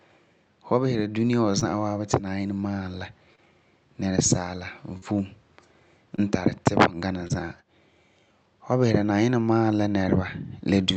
Fu wa bisera duneya wa za'a waabi ti Naayinɛ ma'alɛ la, nɛresaala vom n tari tibesum gana zaa. Fu wa bisera Naayinɛ ma'alɛ la nɛreba la